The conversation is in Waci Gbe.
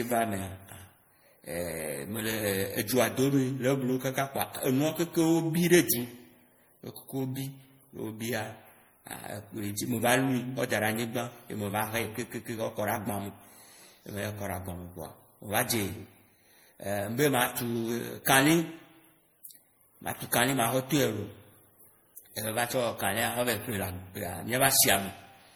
va emea me le edzoa do ɖui, le eblum kaka kpoa, enuawo kekem bi ɖe dzu. Wo kem bi, wo bia tse meva lui kɔ da ɖe anigbã, ye me va hɛ kekekem kɔ kɔ ɖe agbã me. Me hɛ kɔ ɖe agbã me kpoa, me va dze ŋbe ma tu kalĩ, ma tu kalĩ ma xɔ tɔɛ loo, me va tsɔ kalĩa xɔ va yi ƒle la ƒle la miava asia me,